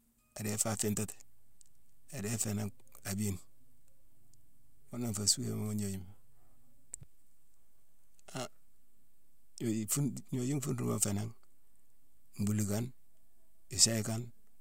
ndé faa afintati, adé fénangh abine. Ghune na nfé suéne wu gnojuma: gnoju-nfu, gnoju nfunru nfénangh, mbulukane, iséyekane,